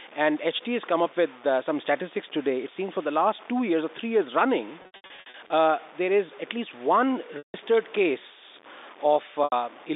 And HT has come up with uh, some statistics today. It seems for the last two years or three years running, uh, there is at least one registered case of uh,